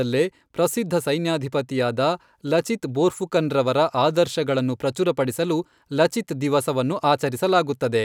ಪ್ರಸಿದ್ಧ ಸೈನ್ಯಾಧಿಪತಿಯಾದ ಲಚಿತ್ ಬೋರ್ಫುಕನ್ರವರ ಆದರ್ಶಗಳನ್ನು ಪ್ರಚುರಪಡಿಸಲು 'ಲಚಿತ್ ದಿವಸ'ವನ್ನು ಆಚರಿಸಲಾಗುತ್ತದೆ.